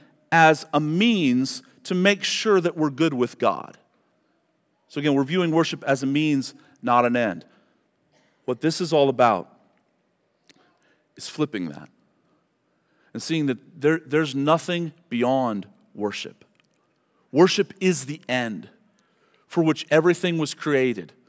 as a means to make sure that we're good with God. So again, we're viewing worship as a means, not an end. What this is all about is flipping that and seeing that there, there's nothing beyond worship. Worship is the end for which everything was created,